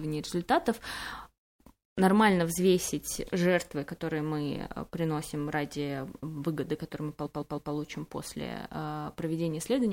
результатов, нормально взвесить жертвы, которые мы э, приносим ради выгоды, которую мы получим после э, проведения исследования,